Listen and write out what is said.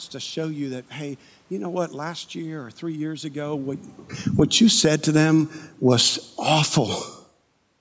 to show you that, hey, you know what, last year or three years ago, what, what you said to them was awful.